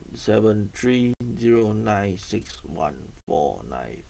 seven three zero nine six one four nine